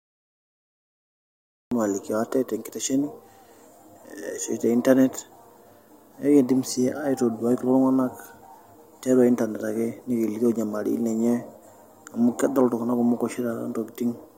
alikio ate tenkitesheni, ashu internet ,neyiolou sii aitodua iltungank tiatua internet ake elikio nyamalitin enye amu kedol itungank kumok oshi taata intokiting